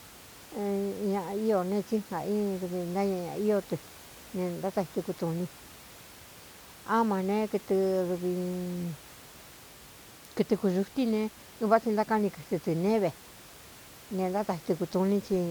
ñaꞌa íó ne tsí nga íni dɨvi ntáñɨꞌ ñaꞌ ío tɨ ne ntátaitɨkutuní áa nekɨɨdvikɨtɨ kūxutí ne un vá tsi ntákaꞌa ni kɨtɨ tɨ néve ne ntátaitɨkutu ní ci